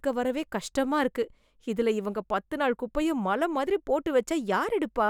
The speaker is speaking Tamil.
வரவே கஷ்டமா இருக்கு, இதுல இவங்க பத்து நாள் குப்பைய மல மாதிரி போட்டு வச்சா யார் எடுப்பா?